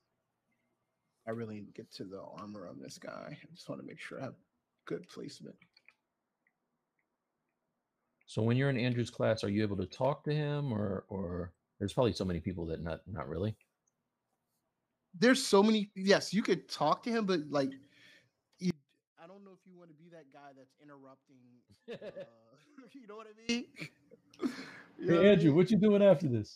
I really get to the armor on this guy. I just want to make sure I have good placement. So when you're in Andrew's class, are you able to talk to him or or there's probably so many people that not not really? There's so many yes, you could talk to him, but like you mean? You hey Andrew, I mean? what you doing after this?